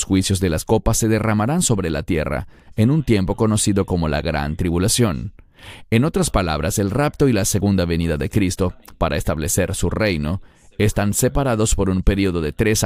juicios de las copas se derramarán sobre la tierra, en un tiempo conocido como la gran tribulación. En otras palabras, el rapto y la segunda venida de Cristo, para establecer su reino, están separados por un periodo de tres